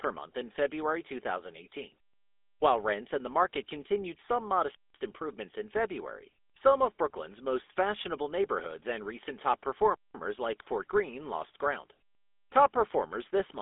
per month in February 2018. While rents and the market continued some modest improvements in February, some of Brooklyn's most fashionable neighborhoods and recent top performers like Fort Greene lost ground. Top performers this